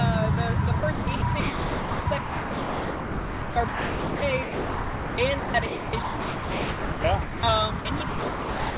uh, the, the first aid station on the second loop, and our buddy Jose was manning that aid station like a champ. Yeah. Um, and he tells me that I'm in